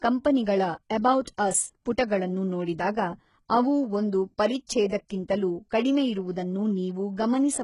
ಕಂಪನಿಗಳ 'about us' ಪುಟಗಳನ್ನು ನೋಡಿದಾಗ ಅವು ಒಂದು ಪರಿಛ್ಛೇದಕ್ಕಿಂತಲೂ ಕಡಿಮೆಯಿರುವುದನ್ನು ನೀವು ಗಮನಿಸಬಹುದು.